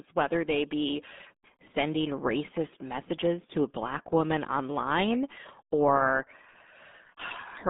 whether they be sending racist messages to a black woman online or